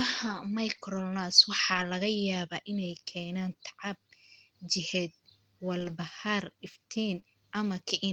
myoclonus waxa laga yaabaa inay keenaan tacab jidheed, walbahaar, iftiin, ama kicin